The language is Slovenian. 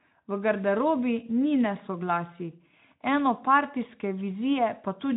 V garderobi ni nesoglasij, enopartijske vizije pa tudi